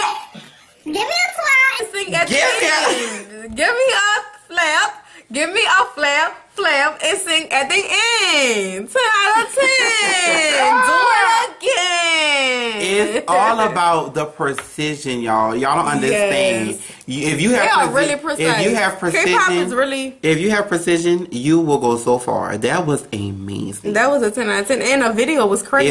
Give me a flap. Give me a flap, flap, and sing at the end. 10 out of 10. Do it again. It's all about the precision, y'all. Y'all don't understand. Yes. If you have preci- really precise. If you have precision, really If you have precision, you will go so far. That was amazing. That was a 10 out of 10 and the video was crazy.